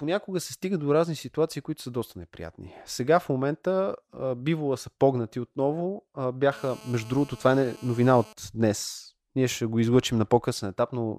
понякога се стига до разни ситуации, които са доста неприятни. Сега в момента а, бивола са погнати отново. А, бяха, между другото, това е новина от днес. Ние ще го излъчим на по-късен етап, но